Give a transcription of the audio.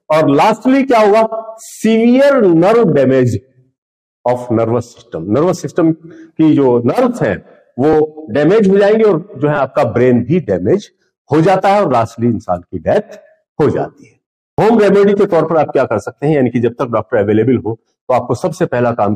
और लास्टली क्या होगा severe nerve damage of nervous system nervous system की जो नर्व्स हैं वो डैमेज हो जाएंगे और जो है आपका ब्रेन भी डैमेज हो जाता है और लास्टली इंसान की डेथ हो जाती है होम रेमेडी के तौर पर आप क्या कर सकते हैं यानी कि जब तक डॉक्टर अवेलेबल हो तो आपको सबसे पहला काम